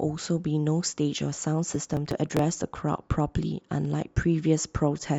also be no stage or sound system to address the crowd properly unlike previous protests